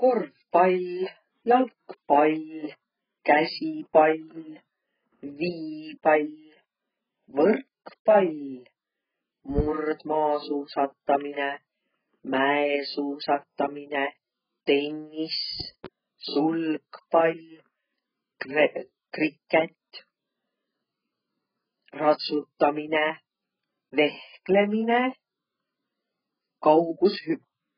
Korvpall, jalgpall, käsipall, viipall, võrkpall, murdmaasuusatamine, mäesuusatamine, tennis, sulgpall, kre- kriket, ratsutamine, vehklemine, kaugushüpe.